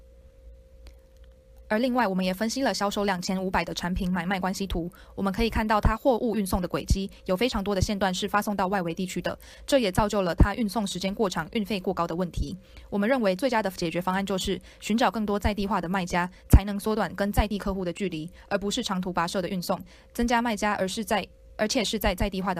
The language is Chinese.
而另外，我们也分析了销售两千五百的产品买卖关系图，我们可以看到它货物运送的轨迹，有非常多的线段是发送到外围地区的，这也造就了它运送时间过长、运费过高的问题。我们认为最佳的解决方案就是寻找更多在地化的卖家，才能缩短跟在地客户的距离，而不是长途跋涉的运送，增加卖家，而是在而且是在在地化的